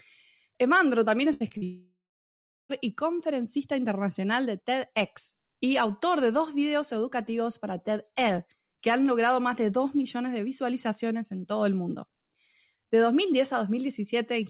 Emandro también es escritor, y conferencista internacional de TEDx y autor de dos videos educativos para TED-Ed, que han logrado más de 2 millones de visualizaciones en todo el mundo. De 2010 a 2017